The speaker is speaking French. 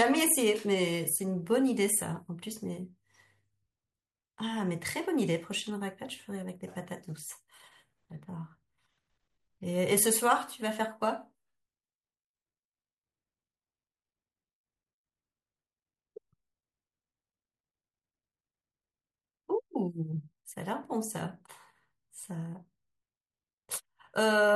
jamais essayé, mais c'est une bonne idée, ça. En plus, mais... Ah, mais très bonne idée. Prochaine raclette, je ferai avec des patates douces. J'adore. Et, et ce soir, tu vas faire quoi? Ouh, ça a l'air bon, ça. Ça... Euh,